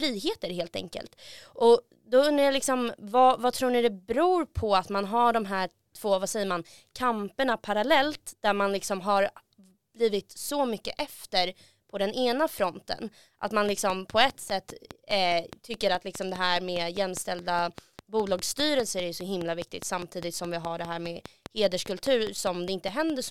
friheter helt enkelt. Och då undrar jag liksom, vad, vad tror ni det beror på att man har de här två, vad säger man, kamperna parallellt där man liksom har blivit så mycket efter på den ena fronten. Att man liksom på ett sätt eh, tycker att liksom det här med jämställda bolagsstyrelser är så himla viktigt samtidigt som vi har det här med hederskultur som det inte händer så